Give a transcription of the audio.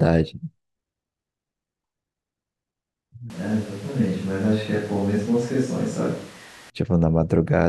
verdade. É, exatamente, mas acho que é por mesmas questões, sabe? Tipo, na madrugada